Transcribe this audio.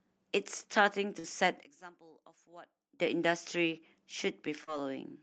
it's starting to set example of what the industry should be following